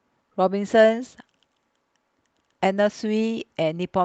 Robinsons Anna Sui and Nippon